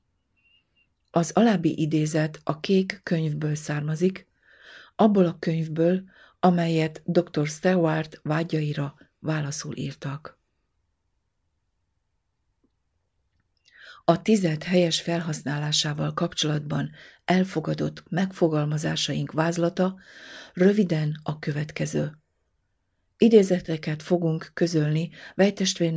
Az alábbi idézet a kék könyvből származik, abból a könyvből, amelyet dr. Stewart vágyaira válaszul írtak. A tized helyes felhasználásával kapcsolatban elfogadott megfogalmazásaink vázlata röviden a következő. Idézeteket fogunk közölni vejtestvénő